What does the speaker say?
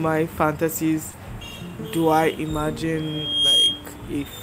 my fantasies do I imagine like a